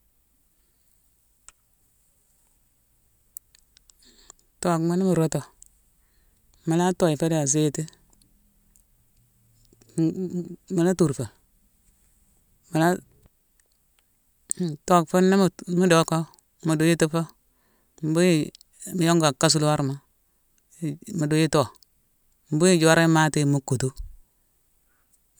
Tooghma ni mu rotto, mu la toye fo di azéyeti-m-m-mu la tur fo. Mula-hum toogh fune ni mu-tu docko, mu duyiti fo, mbuyi-mu yongo a kasu lorma-n-mu duyito mbuyi i joron imaté ye mu kutu